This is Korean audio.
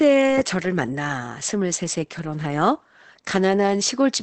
저를 만나 23세 결혼하여 가난한